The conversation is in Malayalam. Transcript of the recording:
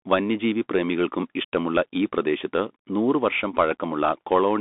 വന്യജീവി പ്രേമികൾക്കും ഇഷ്ടമുള്ള ഈ പ്രദേശത്ത് നൂറ് വർഷം പഴക്കമുള്ള കൊളോണിയൽ